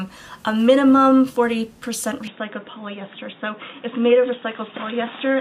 a minimum 40% recycled polyester. So it's made of recycled polyester